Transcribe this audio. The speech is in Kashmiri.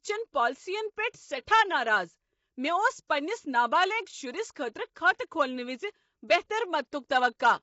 چن پالسین پٮ۪ٹھ سٮ۪ٹھاہ ناراض۔ مےٚ اوس پنٛنس نابالغ شرس خٲطرٕ كھاتہٕ کھولنہٕ وز بہتر مدتُك توقع۔